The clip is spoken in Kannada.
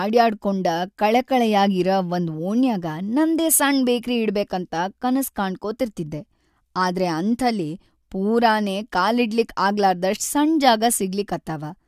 ಅಡ್ಯಾಡ್ಕೋಂಡ ಕಳೆಕಳೆಯಾಗ್ ಇರ ವಂದ್‌ ಓಣ್ಯಾಗ ನಂದೇ ಸಣ್‌ ಬೇಕ್ರಿ ಇಡ್ಬೇಕಂತ‌ ಕನಸ್‌ ಕಾಣ್ಕೋತಿರ್ತಿದ್ದೆ, ಆದ್ರೆ ಅಂಥಲ್ಲಿ ಪೂರಾನೇ ಕಾಲಿಡ್ಲಿಕ್‌ ಆಗ್ಲಾರ್ದಷ್ಟ್‌ ಸಣ್‌ ಜಾಗಾ ಸಿಗಲಿಕತ್ತಾವ,